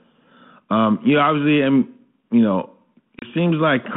um, you know, obviously, and um, you know, seems like